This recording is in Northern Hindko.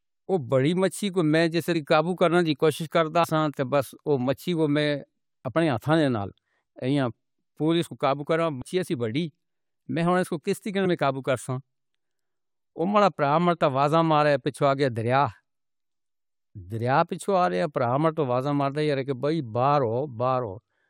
او بڑی مچھی کو میں جیسے قابو کرنے دی کوشش کرتا ساں، تے بس او مچھی او میں اپنے ہتھوں نے نہیں ایہا۔ پوری ایسکو قابو کر۔ مچھی سی بڑی میں ہو ایسکو کس طرح دے ناں قابو کر سکاں۔ انواں پرامرتا آوازا مارے پِچھے آ گیا دریا۔ دریا پِچھُ آلیا پرامرتا آ وازا ماردا یار دے بھائی بڑو بڑو،